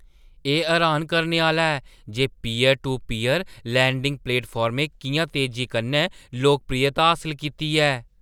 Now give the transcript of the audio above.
एह् हैरान करने आह्‌ला ऐ जे पीयर-टू-पीयर लैंडिंग प्लेटफार्में किʼयां तेजी कन्नै लोकप्रियता हासल कीती ऐ।